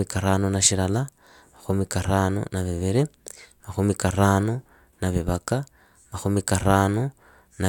karanu na shilala, makhomi karanu na viviri, makhomi karanu na vivaka, makhomi karanu na